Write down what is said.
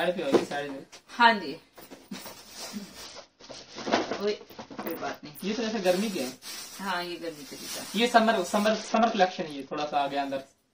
side पे होगी side पे हाँ जी कोई बात नहीं ये तो ऐसे गर्मी के है हाँ ये गर्मी के जूता ये समर समर समर कलेक्शन ये थोड़ा सा आ गया अंदर